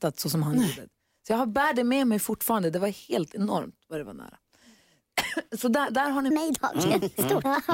så som han Nej. gjorde. Så jag bär det med mig fortfarande, det var helt enormt vad det var nära. så där, där har ni mig idag. Mm. Stort. Mm. Ja,